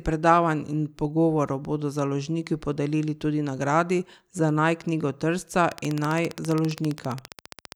predavanj in pogovorov bodo založniki podelili tudi nagradi za naj knjigotržca in naj založnika.